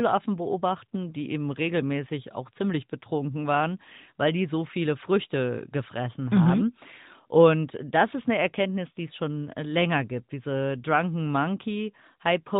Brüllaffen beobachten, die eben regelmäßig auch ziemlich betrunken waren, weil die so viele Früchte gefressen mhm. haben. Und das ist eine Erkenntnis, die es schon länger gibt. Diese Drunken Monkey